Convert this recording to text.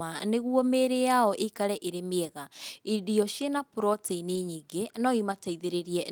nĩguo mĩĩrĩ yao ĩikare ĩrĩ mĩega irio ciĩna protein nyingĩ no imateithĩrĩrie